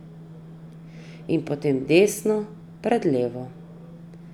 In potem desno pred levo.